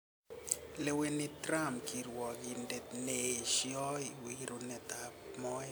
Leweni Trump kirwagindet ne esio wirunet ab